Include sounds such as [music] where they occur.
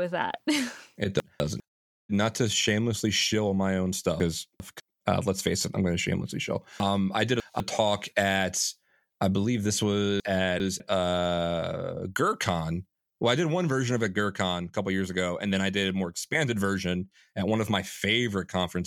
with that. [laughs] it doesn't. Not to shamelessly shill my own stuff, because uh, let's face it, I'm going to shamelessly shill. Um, I did a talk at, I believe this was at uh, GrrCon. Well, I did one version of it at GrrCon a couple years ago, and then I did a more expanded version at one of my favorite conferences,